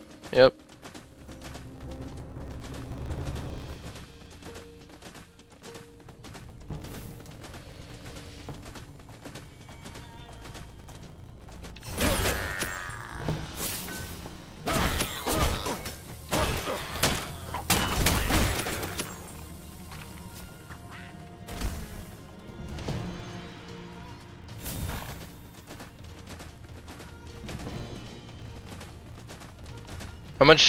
much